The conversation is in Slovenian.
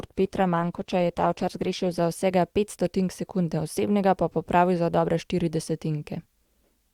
Petra Mankoča je Tavčar zgrešil za vsega pet stotink sekunde, osebnega pa popravil za dobre štiri desetinke.